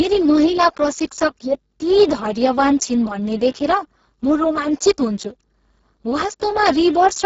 मेरी महिला प्रशिक्षक यति धैर्यवान छिन् भन्ने देखेर म रोमाञ्चित हुन्छु, वास्तवमा रिभर्स